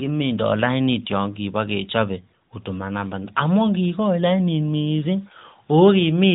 lainit yangiba kechobe huduma numba niton amun kikoi lainit mising ako kimiten